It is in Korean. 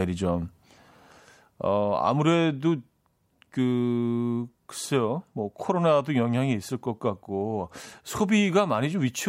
대리점. 어, 아무래도 그 글쎄요, 뭐 코로나도 영향이 있을 것 같고 소비가 많이 좀